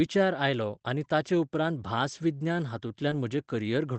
विचार आयलो आनी ताचे उपरांत भास विज्ञान हातुंतल्यान म्हजें करियर